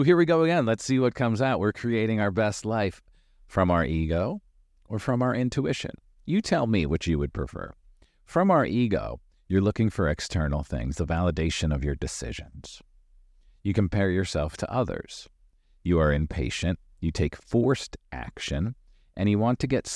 here we go again. Let's see what comes out. We're creating our best life from our ego or from our intuition. You tell me which you would prefer. From our ego, you're looking for external things, the validation of your decisions. You compare yourself to others. You are impatient. You take forced action. And you want to get